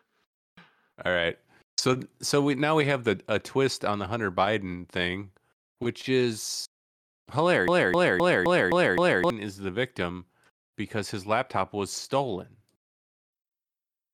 right. So so we now we have the a twist on the Hunter Biden thing, which is hilarious is the victim because his laptop was stolen.